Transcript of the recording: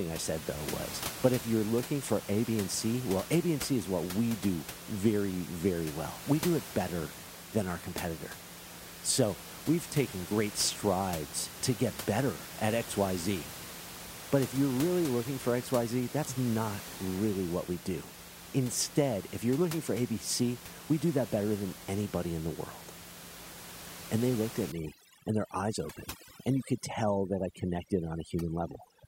thing I said, though, was, but if you're looking for A, B, and C, well, A, B, and C is what we do very, very well. We do it better than our competitor. So we've taken great strides to get better at XYZ. But if you're really looking for XYZ, that's not really what we do. Instead, if you're looking for ABC, we do that better than anybody in the world. And they looked at me and their eyes opened. And you could tell that I connected on a human level